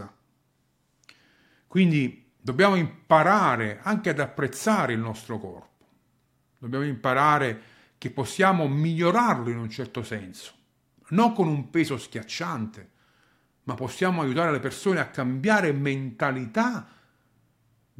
Quindi Dobbiamo imparare anche ad apprezzare il nostro corpo. Dobbiamo imparare che possiamo migliorarlo in un certo senso, non con un peso schiacciante, ma possiamo aiutare le persone a cambiare mentalità